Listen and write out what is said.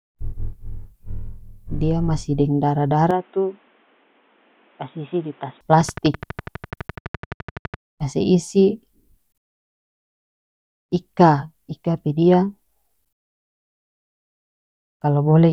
dia masih deng darah darah tu kase isi di tas plastik kase isi ika ika pe dia kalo boleh